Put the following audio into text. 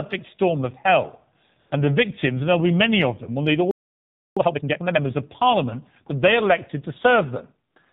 storm of hell. And the victims, and there'll be many of them, will need all the help they can get from their members of parliament that they elected to serve them.